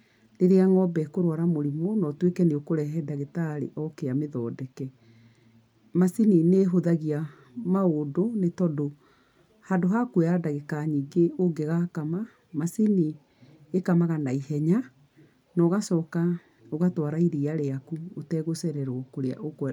rĩrĩa ng’ombe ĩkũrwara mũrimũ no ũtuike nĩũkũrehe ndagĩtarĩ oke amĩthondeke. Macini nĩ ĩhũthagia maũndũ nĩtondũ handũ ha kuoya ndagĩka nyingĩ ũngĩgakama, macini ĩkamaga na ihenya, na ũgacoka ũgatwara iria rĩaku utegũcererwo kũrĩa